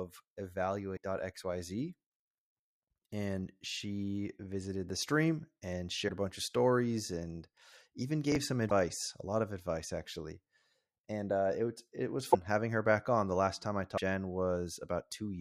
evaluate.xyz. And she visited the stream and shared a bunch of stories and even gave some advice, a lot of advice actually. And uh, it, it was fun having her back on. The last time I talked Jen was about two